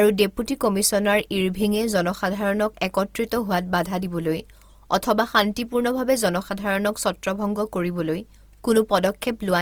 আৰু deputy commissioner ইৰভিঙে জনসাধাৰণক একত্ৰিত হোৱাত বাধা দিবলৈ অথবা শান্তিপূৰ্ণভাৱে জনসাধাৰণক ছত্ৰভঙ্গ কৰিবলৈ কোনো পদক্ষেপ লোৱা